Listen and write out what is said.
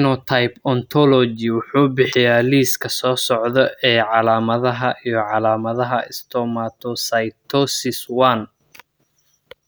Phenotype Ontology wuxuu bixiyaa liiska soo socda ee calaamadaha iyo calaamadaha Stomatocytosis I.